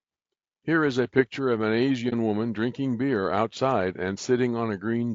Here is a picture of an Asian woman drinking beer outside and sitting on a green